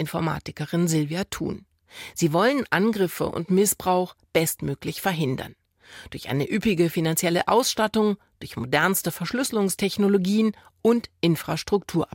Informatikerin Silvia Thun. Sie wollen Angriffe und Missbrauch bestmöglich verhindern. Durch eine üppige finanzielle Ausstattung, durch modernste Verschlüsselungstechnologien und Infrastrukturabsicherungen.